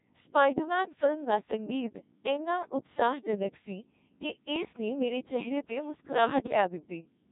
Spider-Man film ਦਾ ਸੰਗੀਤ ਇੰਨਾ ਉਤਸ਼ਾਹਜਨਕ ਸੀ ਕੀ ਇਸ ਨੇ ਮੇਰੇ ਚਿਹਰੇ 'ਤੇ ਮੁਸਕਰਾਹਟ ਲਿਆ ਦਿੱਤੀ..